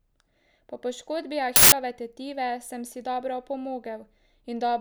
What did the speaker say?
Po poškodbi ahilove tetive sem si dobro opomogel in